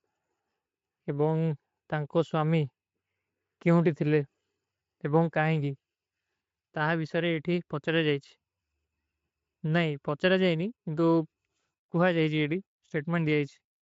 ଏବଂଗ ତଂକୋ ସ୍ଵାମୀ କିଯୋଂଟୀ ଥିଲେ ଏବଂଗ କାହିଂଗୀ ତାହା ଵୀସରେ ଯେ ଥୀ ପୌଚରା ଜାଈଚୀ। ନାଈ ପୌଚରା ଜାଈନୀ ଇଂତୋ କୁହା ଜାଈଚୀ ଯେଡି ସ୍ଟେଟ୍ମେଂଟ ଦିଯାଈଚୀ।